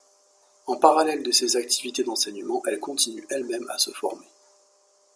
En parallèle de ses activités d'enseignement, elle continue elle-même à se former.